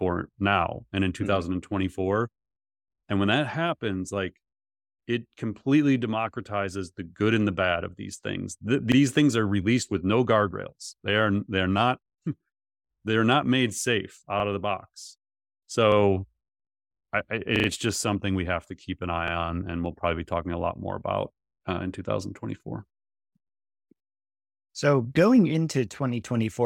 now and in 2024. Mm-hmm. And when that happens, like it completely democratizes the good and the bad of these things. Th- these things are released with no guardrails. They are they're not they're not made safe out of the box. So I, it's just something we have to keep an eye on, and we'll probably be talking a lot more about uh, in 2024. So, going into 2024,